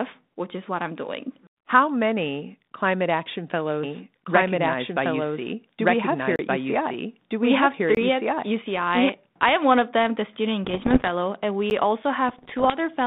which is what I'm doing. How many Climate Action Fellows recognized by UC do we have here at UCI? We have three at UCI. I am one of them, the student engagement fellow, and we also have two other